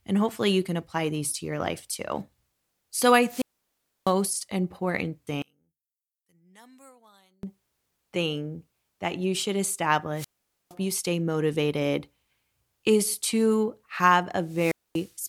And hopefully you can apply these to your life too. So I most important thing, the number one thing that you should establish you stay motivated is to have a